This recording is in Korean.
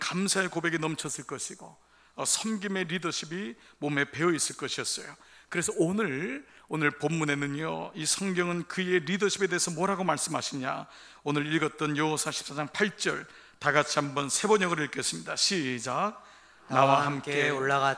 감사의 고백이 넘쳤을 것이고 섬김의 리더십이 몸에 배어 있을 것이었어요. 그래서 오늘 오늘 본문에는요, 이 성경은 그의 리더십에 대해서 뭐라고 말씀하시냐? 오늘 읽었던 여호사 14장 8절 다 같이 한번 세 번역을 읽겠습니다. 시작. 나와 함께 올라갔던